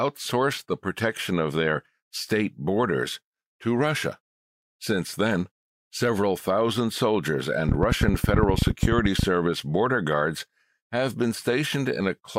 outsourced the protection of their state borders to Russia. Since then, several thousand soldiers and Russian Federal Security Service border guards have been stationed in a